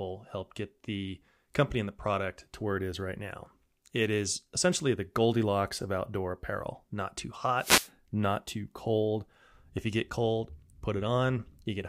people helped get the company and the product to where it is right now. It is essentially the Goldilocks of outdoor apparel, not too hot, not too cold. If you get cold, put it on. You get